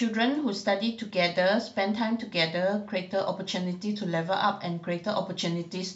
children who study together spent time together greater opportunity to level up and greater opportunities